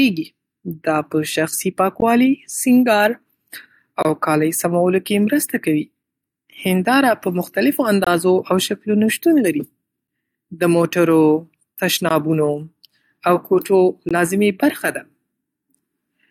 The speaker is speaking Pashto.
کارېږي. دا په شخصي پاکوالي، سینګار او کالي سمولو کې مرسته کوي. هندارې په مختلفو اندازو او شکلونو شتون لري. د موټرو، تشنابونو او کوټو لازمي برخه ده.